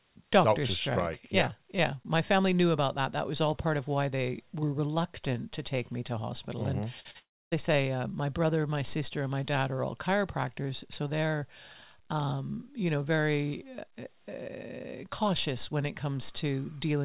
Doctor strike. strike. Yeah. yeah, yeah. My family knew about that. That was all part of why they were reluctant to take me to hospital. Mm-hmm. And say, uh, my brother, my sister, and my dad are all chiropractors, so they're um, you know very uh, uh cautious when it comes to dealing